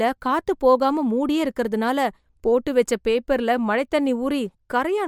காத்து போகாம மூடியே இருக்கறதுனால, போட்டு வெச்ச பேப்பர்ல மழைத் தண்ணி ஊறி, கரையான்